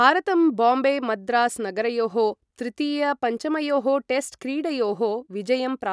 भारतं बाम्बे मद्रास् नगरयोः तृतीय पञ्चमयोः टेस्ट क्रीडयोः विजयं